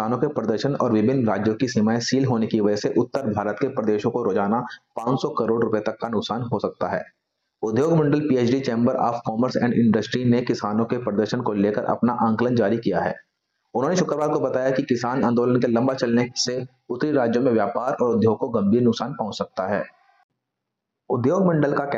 किसानों के प्रदर्शन और विभिन्न राज्यों की सीमाएं सील होने की वजह से उत्तर भारत के प्रदेशों को रोजाना 500 करोड़ रुपए तक का नुकसान हो सकता है उद्योग मंडल PHD chamber of commerce and industry ने किसानों के प्रदर्शन को लेकर अपना आंकलन जारी किया है उन्होंने शुक्रवार को बताया कि किसान आंदोलन के लंबा चलने से उत्तरी राज्यों में व्यापार और उद्योग को गंभीर नुकसान पहुंच सकता है उद्योग मंडल का